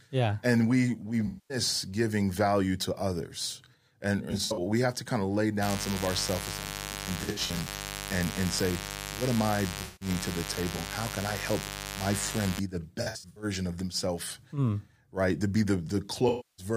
Yeah. And we we miss giving value to others. And and so we have to kind of lay down some of our selfish amb- ambition and and say what am I bringing to the table and how can I help my friend be the best version of themselves? Mm. Right? To be the the closest